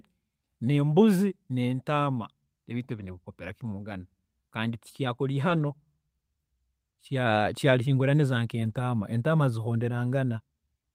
nembuzi nentaama, ebint ebi nibikoperakimu'ngana, kandi tikyaburi ihano kyari hinguraniza nk'entaama. Entaama zihonderangana,